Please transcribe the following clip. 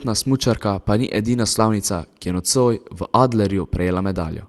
smučarka pa ni edina slovenska predstavnica, ki je nocoj v Adlerju prejela medaljo.